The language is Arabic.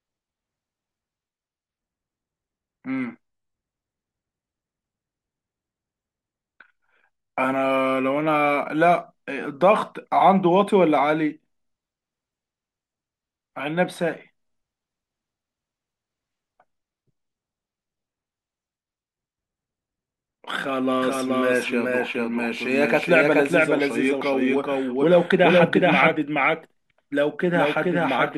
مم. انا لو انا لا الضغط عنده واطي ولا عالي عناب ساقي خلاص ماشي يا دكتور ماشي هي كانت لعبة لذيذة وشيقة و... ولو كده هحدد معاك لو كده هحدد معاك